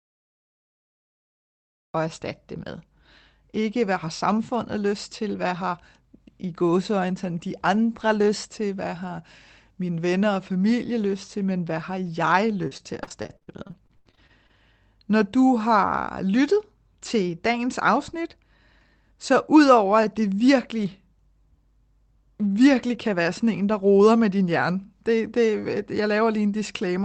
at erstatte det med. Ikke hvad har samfundet lyst til, hvad har i gåseøjne de andre lyst til, hvad har mine venner og familie lyst til, men hvad har jeg lyst til at erstatte det med. Når du har lyttet til dagens afsnit, så udover at det virkelig, virkelig kan være sådan en, der roder med din hjerne. Det, det, jeg laver lige en disclaimer